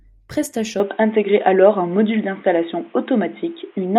PrestaShop intégrait alors un module d'installation automatique, une